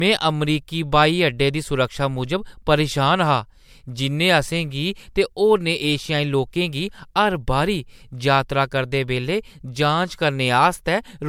में अमरीकी ब्हाई अड्डे दी सुरक्षा मूजब परेशान हा, जिʼन्नै असेंगी ते होरनें एशियाई लोकें गी हर बारी यात्रा करदे बेल्लै जांच करने आस्तै